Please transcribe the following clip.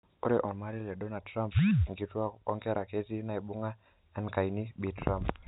Ore omarei le Donald Trump:Nkitwak wo ngeraa ketii naibunga enkaina Bi Trump.